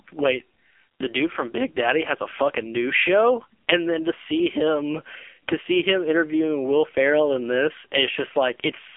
wait, the dude from Big Daddy has a fucking new show, and then to see him, to see him interviewing Will Ferrell in this, it's just like it's